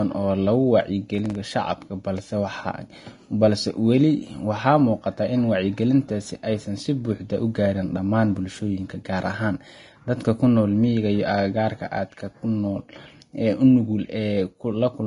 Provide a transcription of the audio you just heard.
oo lagu wacyigelinayo shacabka, balse weli waxaa muuqata in wacyigelintaasi aysan si buuxda u gaarin dhammaan bulshooyinka, gaar ahaan dadka ku nool miyiga ama aagagga aadka u nugul ee la